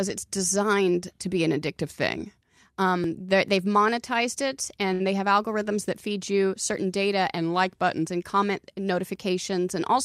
it's designed to be an addictive thing. Um, they've monetized it and they have algorithms that feed you certain data and like buttons and comment notifications and all